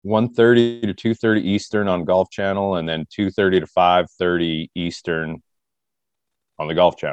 30 to 2.30 Eastern on Golf Channel, and then 2.30 to 5.30 Eastern on the Golf Channel.